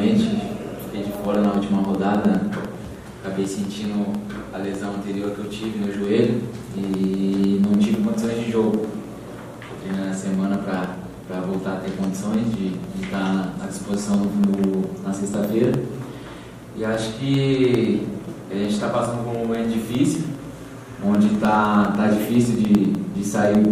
realmente fiquei de fora na última rodada, acabei sentindo a lesão anterior que eu tive no joelho e não tive condições de jogo treinando na semana para voltar a ter condições de, estar tá à disposição no, na sexta-feira. E acho que eh, a gente está passando por um momento difícil, onde tá, tá difícil de, de sair o